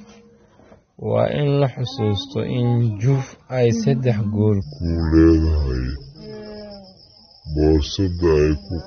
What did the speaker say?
Waa in la xusuustaa in Juve ay seddex gool ku leedahay boorsada ay ku